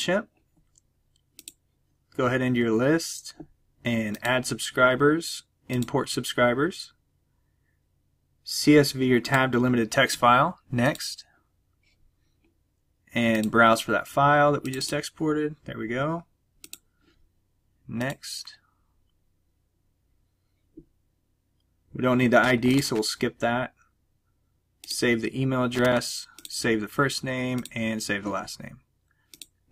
Go ahead into your list and add subscribers, import subscribers, CSV or tab delimited text file, next, and browse for that file that we just exported. There we go. Next. We don't need the ID, so we'll skip that. Save the email address, save the first name, and save the last name.